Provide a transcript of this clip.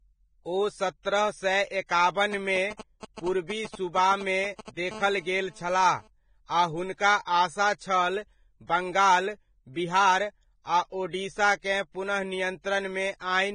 ओ सत्रह सए एकाबनमे, पूर्वी सूबामे देखल गेल छलाह आ हुनका आशा छल बंगाल, बिहार आ ओडिशाकेँ पुनः नियन्त्रणमे आनि